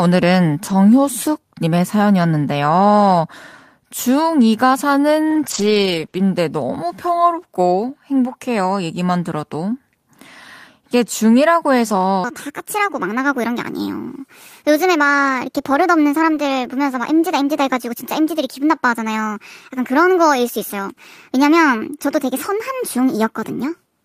오늘은 정효숙 님의 사연이었는데요. 중2가 사는 집인데 너무 평화롭고 행복해요. 얘기만 들어도. 이게 중2라고 해서 다 까칠하고 막 나가고 이런 게 아니에요. 요즘에 막 이렇게 버릇 없는 사람들 보면서 막 MZ다, MZ다 해가지고 진짜 MZ들이 기분 나빠 하잖아요. 약간 그런 거일 수 있어요. 왜냐면 저도 되게 선한 중2였거든요. 호호호.